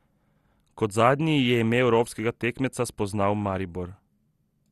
Kot zadnji je ime evropskega tekmeca spoznal Maribor.